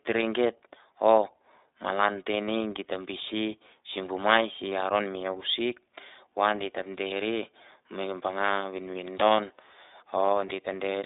geit o malan te ne geit ta bisi simbu mai si aron mi ousik va gi ta deri mi banga vinvindon odi ta dere